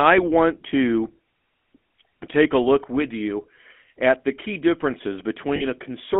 I want to take a look with you at the key differences between a